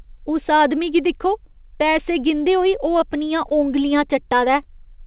उस आदमी गी दिक्खो। पैसे गिनदे होई ओह् अपनियां औंगलियां चट्टा दा ऐ।